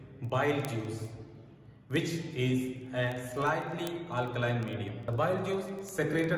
bile juice which is a slightly alkaline medium. The bile juice secreted